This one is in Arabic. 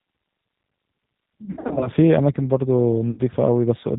لا لا في اماكن برضو نظيفة قوي بس